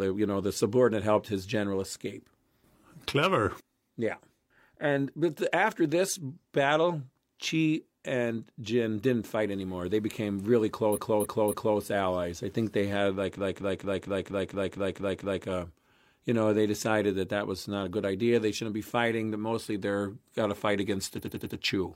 the you know the subordinate helped his general escape. Clever. Yeah. And but the, after this battle, Chi and Jin didn't fight anymore. They became really close allies. I think they had like a you know, they decided that that was not a good idea. They shouldn't be fighting. That mostly they're got to fight against the Chu,